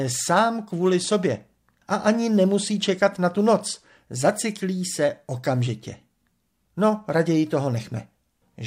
sám kvůli sobě. A ani nemusí čekat na tu noc. Zacyklí se okamžitě. No, raději toho nechme.